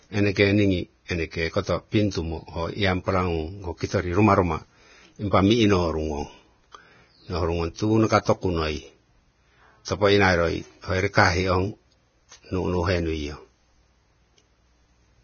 eneke ningi eneke koto pingtumo ho iyampara ho kitori rumaruma impa mi'noru ngong. Nohurungong tunaka tokunoi topo inaroi hoyori kahih ong nu'nu'henuiyong